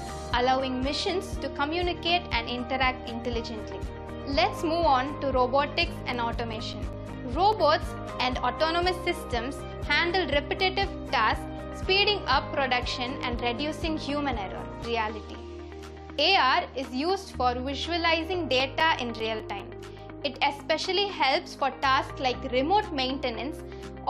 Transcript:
allowing machines to communicate and interact intelligently. Let's move on to robotics and automation. Robots and autonomous systems handle repetitive tasks, speeding up production and reducing human error. reality. AR is used for visualizing data in real time. It especially helps for tasks like remote maintenance